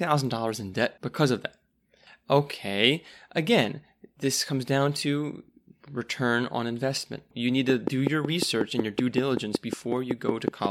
thousand dollars in debt because of that. Okay, again, this comes down to return on investment. You need to do your research and your due diligence before you go to